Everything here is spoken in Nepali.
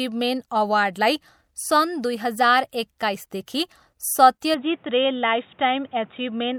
एचिभमेन्ट अवार्डलाई सन् दुई हजार एक्काइसदेखि 'सत्यजित रे लाइफटाइम एचिभमेन्ट